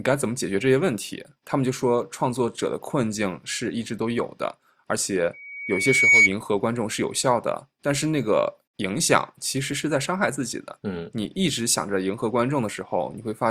该怎么解决这些问题？他们就说创作者的困境是一直都有的，而且有些时候迎合观众是有效的，但是那个影响其实是在伤害自己的。嗯，你一直想着迎合观众的时候，你会发